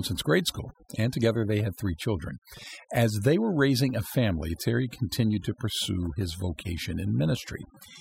since grade school, and together they had three children. As they were raising a family, Terry continued to pursue his vocation in ministry.